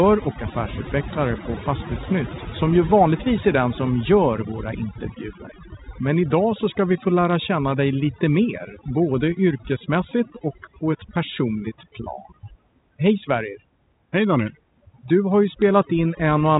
och affärsutvecklare på Fastighetsnytt, som ju vanligtvis är den som gör våra intervjuer. Men idag så ska vi få lära känna dig lite mer, både yrkesmässigt och på ett personligt plan. Hej Sverrir! Hej Daniel! Du har ju spelat in en och